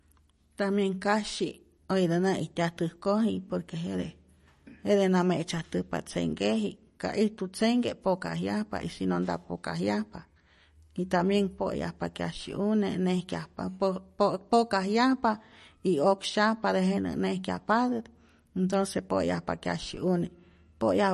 Tambien kasyi' oyetä nä'ijtyaj täjkoji por que jete jete na me'tzyajtäjpa tzenkeji'k, ka ijtu tzenhke pokajyajpa y si no nta pokajyajpa y tambien po'yajpa kyasyi'une, nejkyajpa po' pokajyajpa y oksyajpa tejenä nejkyajpatät, entonce po'yajpa kyasyi'une', po'yaju'ka'p